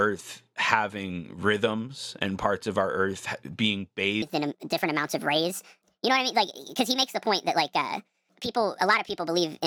earth having rhythms and parts of our earth being bathed in um, different amounts of rays you know what I mean? Like, because he makes the point that like uh, people, a lot of people believe